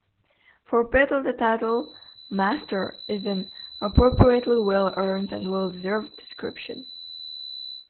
For Pittel, the title "master" is an appropriately well-earned and well-deserved description.